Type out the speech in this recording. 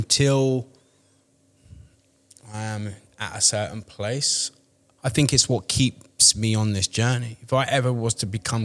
until I am at a certain place, I think it's what keep keeps me on this journey. If I ever was to become